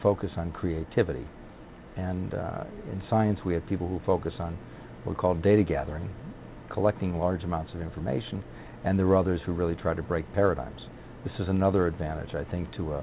focus on creativity. And uh, in science, we have people who focus on what we call data gathering, collecting large amounts of information, and there are others who really try to break paradigms. This is another advantage, I think, to a,